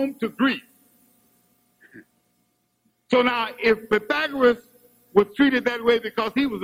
to Greece. So now, if Pythagoras was treated that way because he was